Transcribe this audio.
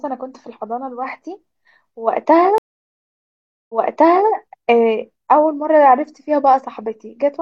انا كنت في الحضانه لوحدي وقتها آه، اول مره عرفت فيها بقى صاحبتي جت